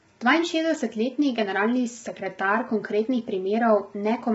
Dvainšestdesetletni generalni sekretar konkretnih primerov ne